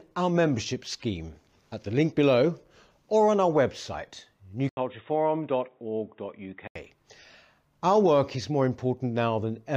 our membership scheme at the link below or on our website, newcultureforum.org.uk. Our work is more important now than